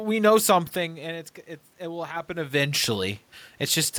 we know something, and it's it's it will happen eventually. It's just to